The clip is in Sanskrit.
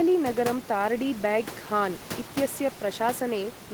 नगरं तारडी बैग् खान् इत्यस्य प्रशासने